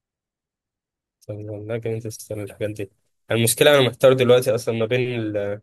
طب والله جامد السنة الحاجات دي المشكلة أنا محتار دلوقتي أصلا ما بين ال...